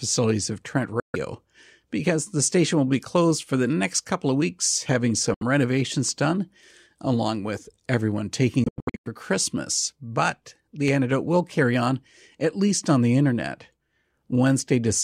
facilities of Trent Radio, because the station will be closed for the next couple of weeks, having some renovations done, along with everyone taking a break for Christmas. But the antidote will carry on, at least on the internet. Wednesday, December